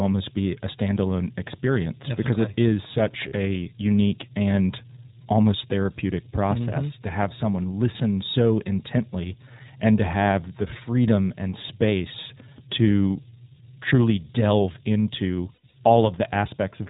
almost be a standalone experience Definitely. because it is such a unique and almost therapeutic process mm-hmm. to have someone listen so intently and to have the freedom and space to truly delve into all of the aspects of